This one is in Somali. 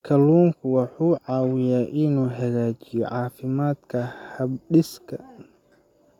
Kalluunku wuxuu caawiyaa inuu hagaajiyo caafimaadka habdhiska